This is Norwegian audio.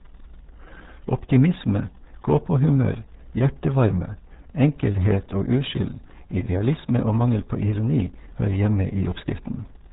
Optimisme, gåpåhumør, hjertevarme, enkelhet og uskyld, idealisme og mangel på ironi, hører hjemme i oppskriften.